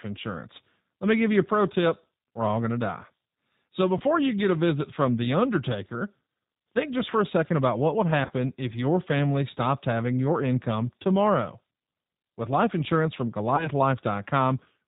insurance. Let me give you a pro tip we're all going to die. So before you get a visit from The Undertaker, think just for a second about what would happen if your family stopped having your income tomorrow. With life insurance from GoliathLife.com,